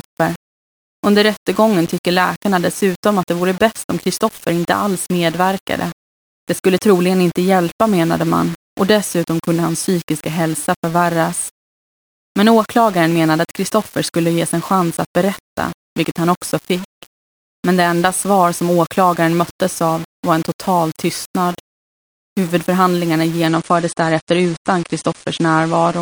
Kristoffer. Under rättegången tycker läkarna dessutom att det vore bäst om Kristoffer inte alls medverkade. Det skulle troligen inte hjälpa, menade man och dessutom kunde hans psykiska hälsa förvärras. Men åklagaren menade att Kristoffer skulle ges en chans att berätta, vilket han också fick. Men det enda svar som åklagaren möttes av var en total tystnad. Huvudförhandlingarna genomfördes därefter utan Kristoffers närvaro.